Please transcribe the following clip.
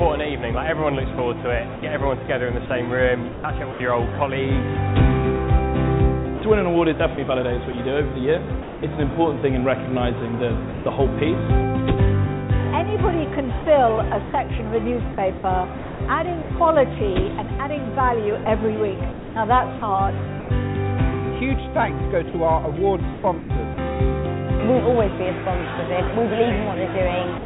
important evening, like everyone looks forward to it. You get everyone together in the same room, you catch up with your old colleagues. To win an award is definitely validates what you do over the year. It's an important thing in recognising the, the whole piece. Anybody can fill a section of a newspaper, adding quality and adding value every week. Now that's hard. Huge thanks go to our award sponsors. We'll always be a sponsor for this. We believe in what they're doing.